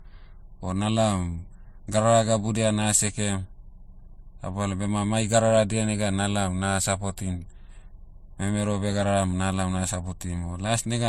o na'laom, gadara gabudia naha sekem. Dabalao bema mai gadaradia negan na'laom naha sapotim. Memero beh gadaram na laom naha sapotim. O las neganai